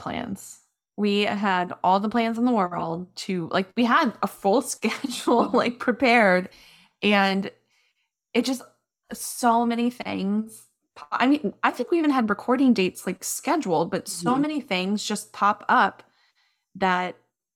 plans. We had all the plans in the world to like we had a full schedule like prepared and it just so many things I mean, I think we even had recording dates like scheduled, but so mm-hmm. many things just pop up that